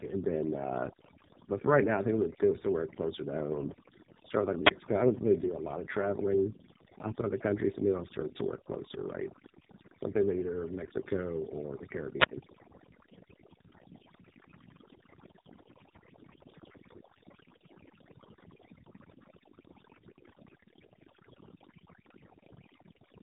and then, uh, but for right now, I think I'm gonna go somewhere closer to home. Start like Mexico. I don't really do a lot of traveling outside the country, so maybe I'll start somewhere closer, right? Something about either Mexico or the Caribbean.